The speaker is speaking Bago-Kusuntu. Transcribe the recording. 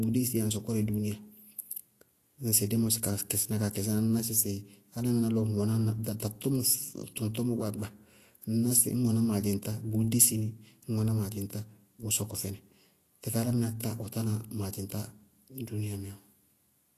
bʋʋ desiyá ŋ sɔkɔrɛɛ dúúnia ñŋsɩ dí mɔsɩ ka kɛsɩná, ŋñná sɩ álámɩná wɛná ɖaɖa tɔmɔ tɔŋtɔñmɔ gbaagba, ŋñná sɩ bíɩ ŋ wɛná maadzɩŋtá, bʋʋ dési ní, ñŋ wɛná maadzɩŋtá, bʋʋ sɔkɔ fɛnɩ tɛfɛ álámɩná tá sɩ ɔ tána maadzɩŋtá dúúnia mɛ ɔɔ.